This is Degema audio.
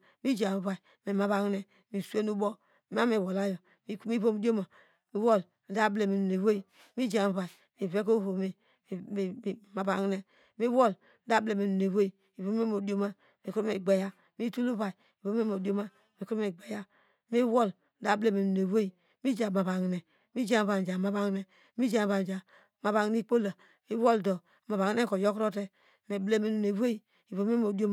mijam ovai me mava hine me suwene obow inami wolayo mikome ivom dioma mijan ovai miveke oho mima va hine mewol meta blema enu no ewei ivome modiom me gbeya metol ovai ivom modiom me gbeya metol ovai ivom modioma mikro megbeye miwol meya blema enu nu ewei muja mava hine me jamu vivin mija meva hine miwol do oma hine ka oyokro te meblema enu nu ewei iyom muka mu dioma